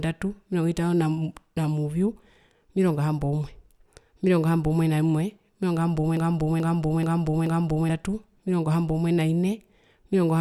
hambondatu, omirongo vitano na muvyu, omirongo hamboumwe. Omirongo hamboumwe na imwe, omirongo hamboumwe ndatu, omirongo hamboumwe na ine, omirongo